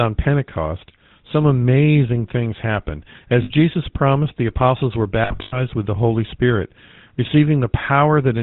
on Pentecost, some amazing things happened. As Jesus promised, the apostles were baptized with the Holy Spirit, receiving the power that